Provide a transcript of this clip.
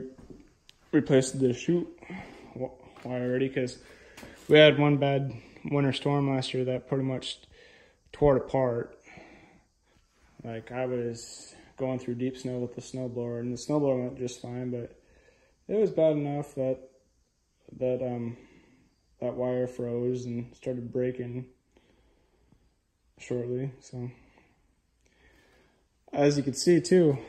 replaced the chute wire already because we had one bad winter storm last year that pretty much tore it apart. Like I was going through deep snow with the snowblower and the snowblower went just fine, but it was bad enough that that um that wire froze and started breaking shortly so as you can see too